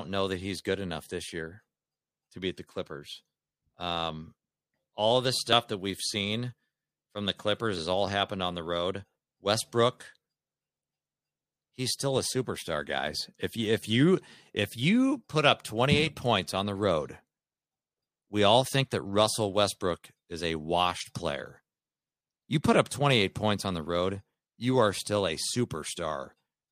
know that he's good enough this year to beat the Clippers. Um, all the stuff that we've seen from the Clippers has all happened on the road. Westbrook, he's still a superstar, guys. If you if you if you put up 28 points on the road, we all think that Russell Westbrook is a washed player. You put up 28 points on the road, you are still a superstar